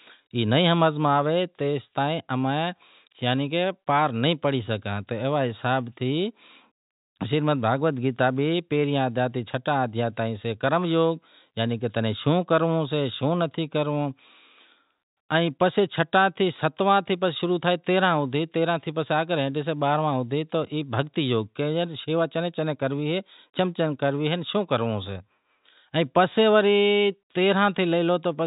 ای نہیں ہمز میں آویں تیستائیں امیں پار نئیں پڑی شگاں تو ایوو ثابتی شریمد بھگوت گیتا بھی پہریں آدھیا تاں چھٹا ادھیا تائیں کرم یوگ، یعنی تنیں شوں کرنڑو سے شوں نتھی کرنڑو ائیں سپے شٹوا سیں شروع تھے تیرانہں ہوندہیں ای بھگتی یوگ تیرانہں سین پسے آگر بارہواں ہوندہیں تو بھگتی یوگ کہ شیوا چنیں چنیں کرنوی اے، چم چم کرنونڑی اے ان شوں کرنونڑو سے؟ ائیں پسے وری تیرنہں تے لے لو